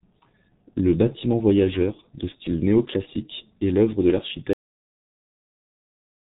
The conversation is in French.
Le bâtiment voyageurs de style néo-classique est l’œuvre de l'architecte